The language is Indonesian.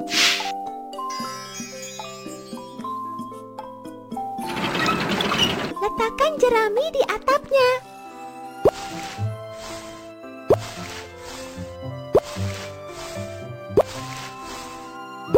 Letakkan jerami di atapnya.